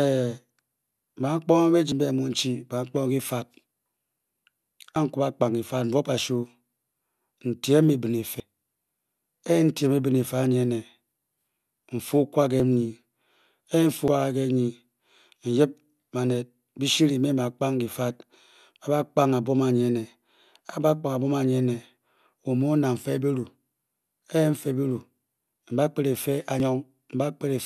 bamkponge mbe eji mbe mu n-chii bamkponge kyifat A a-bube ekpa a. kyifat, n-tyem m ebin afee n-fyem regi, n-fe okwa n-yip byishuryi mbyi na byi byi-kpang byifat ba-dapang abvom n-baming o mee o-na, m-bafe byiru A m-fe byiru, n-fe anyong,